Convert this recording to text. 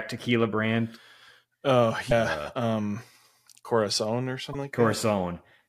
tequila brand? Oh yeah, uh, um, Corazon or something like Corazon. That.